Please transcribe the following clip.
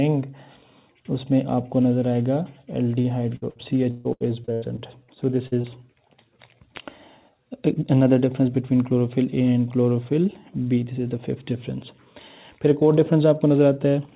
ring उसमें आपको नज़र आएगा aldehyde group C H O is present so this is another difference between chlorophyll A and chlorophyll B this is the fifth difference फिर एक और difference आपको नज़र आता है